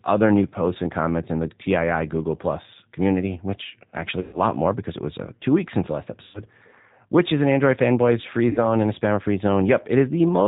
other new posts and comments in the TII Google Plus community, which actually lot more because it was uh, two weeks since the last episode, which is an Android fanboys free zone and a spammer free zone. Yep, it is the most